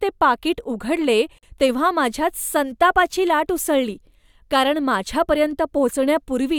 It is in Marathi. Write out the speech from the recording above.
ते पाकीट उघडले तेव्हा माझ्यात संतापाची लाट उसळली, कारण माझ्यापर्यंत पोहोचण्यापूर्वीच